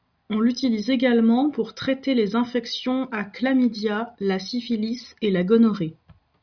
On l'utilise également pour traiter les infections à Chlamydia, la syphilis, et la gonorrhée.